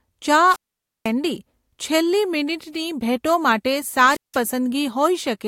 ચા કેન્ડી છેલ્લી મિનિટની ભેટો માટે સારી પસંદગી હોઈ શકે